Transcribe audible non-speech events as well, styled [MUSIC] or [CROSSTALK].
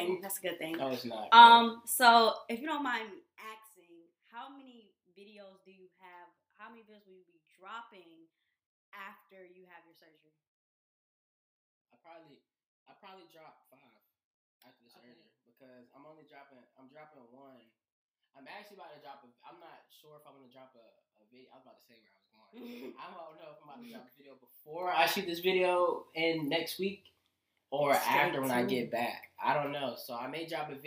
thing. That's a good thing. No, it's not. Bro. Um, so if you don't mind me asking, how many videos do you have? How many videos will you be dropping after you have your surgery? I probably I probably dropped five after this okay. earlier because I'm only dropping I'm dropping one. I'm actually about to drop a. I'm not sure if I'm gonna drop a, a video. I was about to say where I was going. [LAUGHS] I don't know if I'm about to drop a video before I shoot this video in next week or after when I get back. I don't know. So I may drop a